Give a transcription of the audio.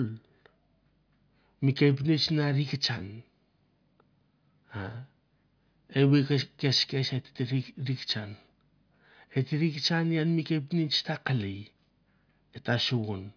mi kepnets na rikitsan a evoi kes kes et te rik rikitsan et ta rikitsan ian mi kepnets ta kelei et ta suvon